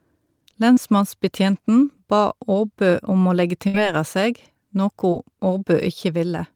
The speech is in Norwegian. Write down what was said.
Lensmannsbetjenten bad Åbø om å legitimera seg, noko Åbø ikkje ville.